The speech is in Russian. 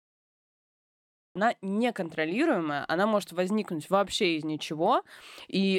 она неконтролируемая, она может возникнуть вообще из ничего и